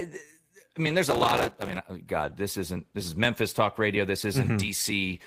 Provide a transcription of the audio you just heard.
It, I mean, there's a lot of, I mean, God, this isn't, this is Memphis talk radio. This isn't mm-hmm. DC